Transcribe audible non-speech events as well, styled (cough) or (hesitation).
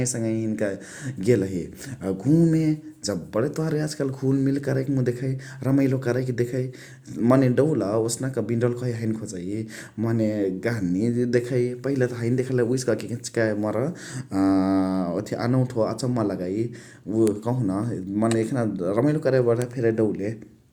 सङअही हिनिका गेलही घुमे जब्बणा तोहरा याज्काल घुल्मिल करइ देखइ रमाइलो करइ देखइ । मने डउल्, ओस्नक बिन्डउल कहे हैने खोजइ मने गहनी देखइ पहिला त हैने देखले उहेस क के इचिका मोर (hesitation) ओथिया अनउठो अचम्मा लगइ उव कहुन मने यखना रमाइलो करइ बणहा फेरी डउले ।